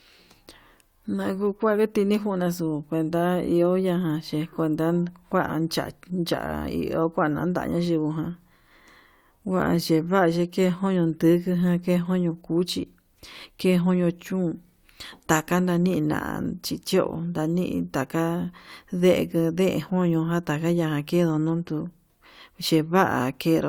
Nangu kuai nikinjunaxu kuenta iho ñajan che'e kuenta cha cha yaia iho, ndo kuan nataya yingujan ngua yebaye ke'e kuñon ndú, kuja ke koño cuchi ke joño chun taka nanina nan chichion ndani'i, iin taka dejun ndekun ñojan taka ñandakendon, ndonon tuu yeva'a